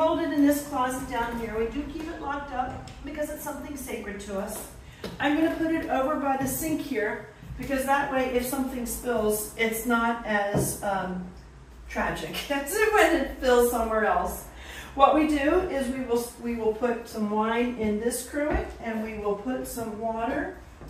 hold it in this closet down here. We do keep it locked up because it's something sacred to us. I'm going to put it over by the sink here because that way if something spills, it's not as um, tragic as when it spills somewhere else. What we do is we will, we will put some wine in this cruet and we will put some water.